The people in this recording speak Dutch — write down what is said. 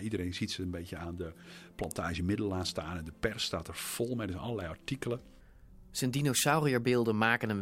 iedereen ziet ze een beetje aan de plantage Middelland staan. En de pers staat er vol met dus allerlei artikelen. Zijn dinosaurierbeelden maken hem